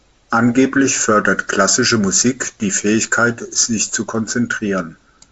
Angeblich fördert klassische Musik die Fähigkeit, sich zu konzentrieren.